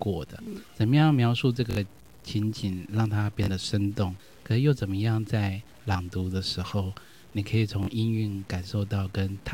过的，怎么样描述这个情景让它变得生动，可是又怎么样在朗读的时候，你可以从音韵感受到跟